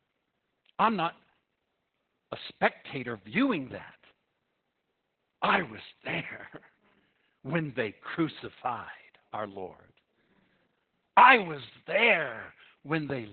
I'm not a spectator viewing that. I was there when they crucified our Lord. I was there when they